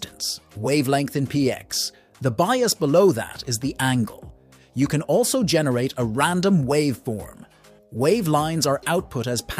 distance, wavelength in px. The bias below that is the angle. You can also generate a random waveform. Wave lines are output as